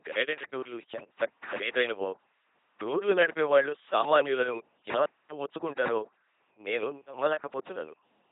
Guided టూర్లు ఎంత ఖరీదైనవో, టూర్లు నడిపేవాళ్ళు సామాన్యులను ఎలా దోచుకుంటారో నేను నమ్మలేకపోతున్నాను.